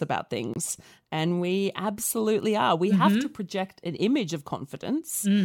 about things. And we absolutely are. We mm-hmm. have to project an image of confidence mm.